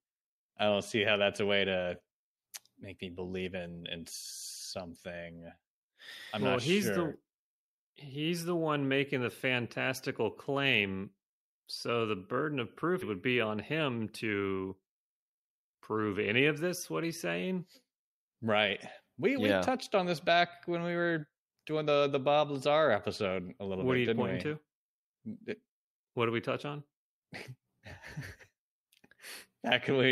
I don't see how that's a way to make me believe in in something. I'm well, not he's sure. The, he's the one making the fantastical claim. So the burden of proof, would be on him to prove any of this. What he's saying, right? We yeah. we touched on this back when we were doing the the Bob Lazar episode a little what bit. What are you pointing we? to? What did we touch on? back when we